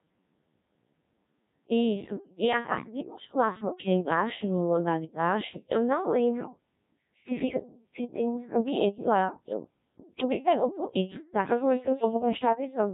Isso. E a parte de musculação que é embaixo, no andar de baixo, eu não lembro se fica, se tem música ambiente lá. Eu, tu me pegou bonito. Da próxima vez que eu for, vou prestar atenção